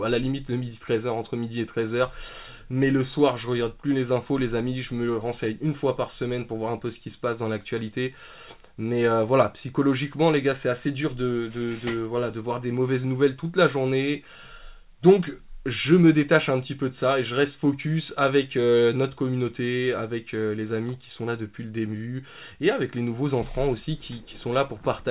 À la limite de midi 13h, entre midi et 13h, mais le soir, je regarde plus les infos, les amis, je me renseigne une fois par semaine pour voir un peu ce qui se passe dans l'actualité. Mais euh, voilà, psychologiquement, les gars, c'est assez dur de, de, de, voilà, de voir des mauvaises nouvelles toute la journée. Donc je me détache un petit peu de ça et je reste focus avec euh, notre communauté, avec euh, les amis qui sont là depuis le début et avec les nouveaux entrants aussi qui, sont là pour